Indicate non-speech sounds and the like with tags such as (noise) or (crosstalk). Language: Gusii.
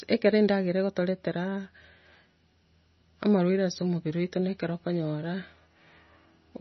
ekero endagera egotoretera (hesitation) amarwaire ase omobere oito nekero okonyora,